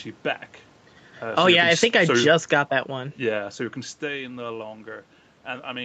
energy mm-hmm. back. Uh, so oh yeah, can, I think so I just you, got that one. Yeah, so you can stay in there longer. And I